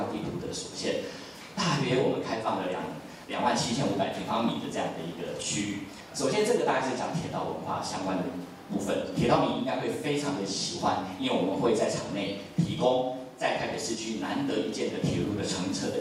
地图的所限，大约我们开放了两两万七千五百平方米的这样的一个区域。首先，这个大概是讲铁道文化相关的部分，铁道迷应该会非常的喜欢，因为我们会在场内提供。在台北市区难得一见的铁路的乘车的